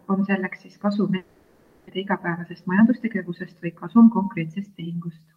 on selleks siis kasum igapäevasest majandustegevusest või kasum konkreetsest tehingust.